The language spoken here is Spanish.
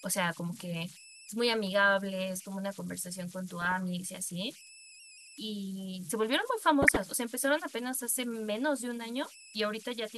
o sea, como que... Es muy amigable, es como una conversación con tu amiga y así y se volvieron muy famosas. O sea, empezaron apenas hace menos de un año y ahorita ya